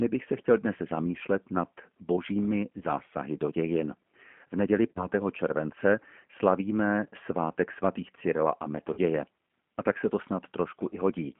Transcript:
bych se chtěl dnes zamýšlet nad božími zásahy do dějin. V neděli 5. července slavíme svátek svatých Cyrila a Metoděje. A tak se to snad trošku hodí.